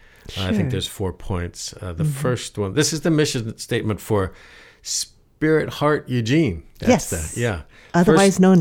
Sure. Uh, I think there's four points. Uh, the mm-hmm. first one. This is the mission statement for. Spirit Heart Eugene. That's yes. The, yeah otherwise First, known